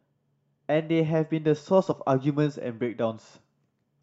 and they have been the source of arguments and break downs